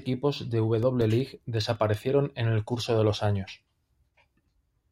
equipos de W-League desaparecieron en el curso de los años.